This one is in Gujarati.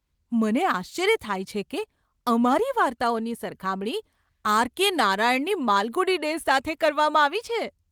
મને આશ્ચર્ય થાય છે કે અમારી વાર્તાઓની સરખામણી આર.કે. નારાયણની માલગુડી ડેઝ સાથે કરવામાં આવી છે!